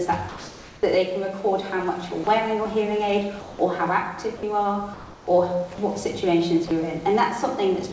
apps that they can record how much you're wearing your hearing aid or how active you are or what situations you're in. And that's something that's